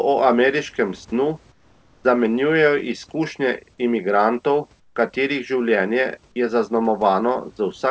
o ameriškem snu zamenjujejo izkušnje imigrantov, katerih življenje je zaznamovano z